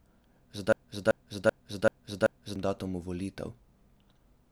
Zdaj datumu volitev.